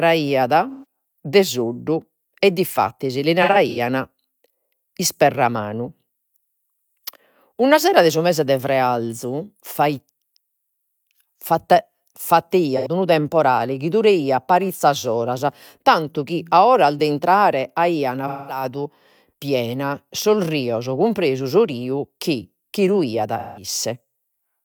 isperraiat de soddu, e diffattis li naraian isperramanu. Una sera de su mese de frearzu fatt fatteit un temporale chi dureit parizzas oras tantu chi a ora de intrare aiat faladu piena sos rios, cumpresu su riu chi rujat isse.